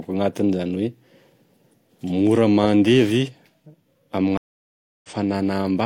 gn'anton'izany, hoe mora mandevy ame gn'hafanana